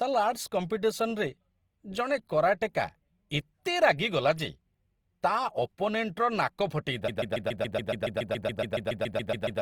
arts କମ୍ପିଟିସନ୍‌ରେ ଜଣେ karateka ଏତେ ରାଗିଗଲା ଯେ ତା' ଅପୋନେଣ୍ଟର ନାକ ଫଟେଇଦେଲା,